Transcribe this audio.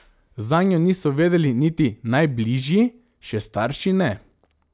Zanjo niso vedeli niti najbližji, še starši ne.